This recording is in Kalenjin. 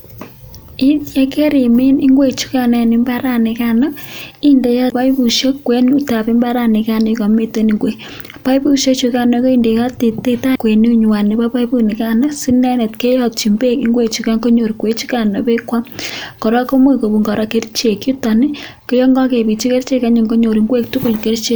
Yeit ye karimin ingwek chugano eng imbara nigano, indeote paipusiek kwenutab imbaranigan ye kamiten ingwek. Paipusiek chugano kendeoti kwenutnywan nebo paipunigan si inendet keyatyin beek ingwe chuga konyor ingwechugan bee kwam. Kora ko much kibun kora kerichek yuton ii koyon kagepitchi kerichek anyun konyor ingwek tugul kerichek